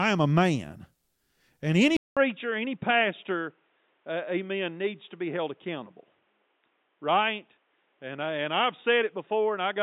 I am a man. And any preacher, any pastor, uh, amen, needs to be held accountable. Right? And, I, and I've said it before, and I